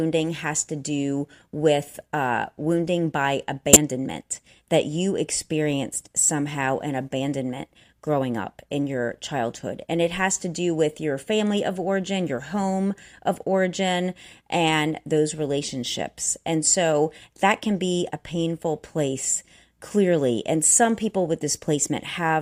wounding has to do with uh, wounding by abandonment that you experienced somehow an abandonment growing up in your childhood. And it has to do with your family of origin, your home of origin, and those relationships. And so that can be a painful place clearly. And some people with displacement have